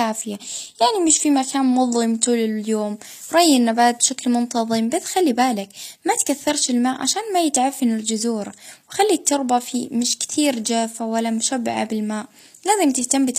للشمس، وتنضيف الأوراق ومسحها من الغبار، تسميد مرة